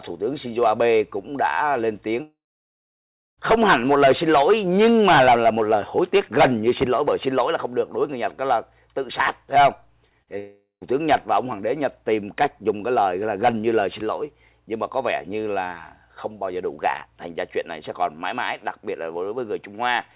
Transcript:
thủ tướng Shinzo Abe cũng đã lên tiếng không hẳn một lời xin lỗi nhưng mà là là một lời hối tiếc gần như xin lỗi bởi xin lỗi là không được đối với người Nhật đó là tự sát phải không? Do tướng Nhật và ông hoàng đế Nhật tìm cách dùng cái lời là gần như lời xin lỗi nhưng mà có vẻ như là không bao giờ đủ cả thành ra chuyện này sẽ còn mãi mãi đặc biệt là đối với người Trung Hoa